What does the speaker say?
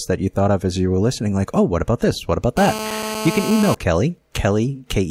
that you thought of as you were listening, like, oh, what about this? What about that? You can email Kelle Kelle, K